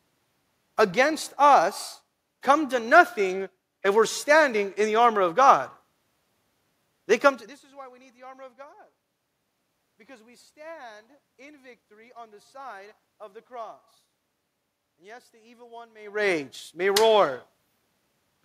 against us come to nothing if we're standing in the armor of God. They come to this is why we need the armor of God. Because we stand in victory on the side of the cross. And yes, the evil one may rage, may roar,